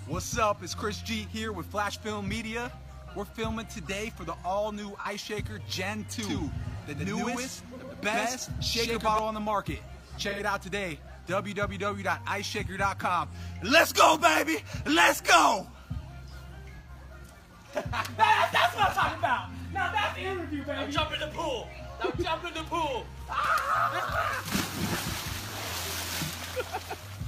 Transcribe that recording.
What's up? It's Chris G here with Flash Film Media. We're filming today for the all-new Ice Shaker Gen 2, the newest, the best shaker bottle on the market. Check it out today, www.iceshaker.com. Let's go, baby! Let's go! that's, that's what I'm talking about! Now that's the interview, baby! Now jump in the pool! Now jump in the pool!